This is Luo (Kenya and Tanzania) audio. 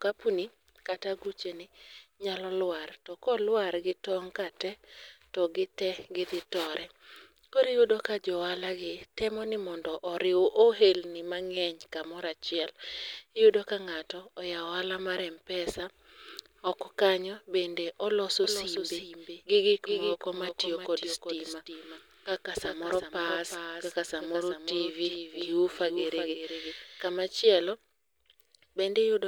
okapuni kata agucheni nyalo lwar, to kolwar gi tong' ka te, to gite gidhi tore. Koro iyudo ka jo ohala gi temo ni mondo oriw ohelni mang'eny kamoro achiel. Iyudo ka ng'ato oyawo ohala mar m-pesa, oko kanyo bende oloso simbe gi gik moko matiyo kod stima kaka samoro pas, kaka samoro TV,gi woofer girigi. Kamachielo bende iyudoni